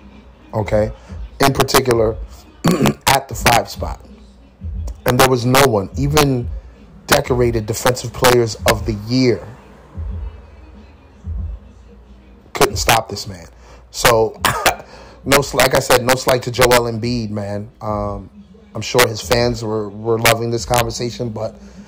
Okay? In particular, at the five spot. And there was no one, even decorated defensive players of the year, couldn't stop this man. So, no, like I said, no slight to Joel Embiid, man. Um, I'm sure his fans were, were loving this conversation, but